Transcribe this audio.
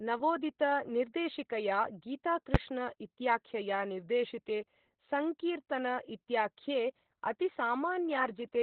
नवोदितनिर्देशिकया गीताकृष्ण इत्याख्यया निर्देशिते सङ्कीर्तन इत्याख्ये अतिसामान्यार्जिते